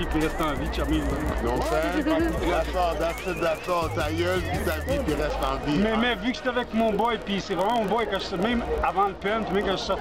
puis reste temps en vie, Chamille. Non, d'accord, d'accord, d'accord, ta gueule, vis ta vie, puis reste en vie. Mais, mais vu que j'étais avec mon boy, puis c'est vraiment mon boy, quand je, même avant le pen, tu même quand je suis sorti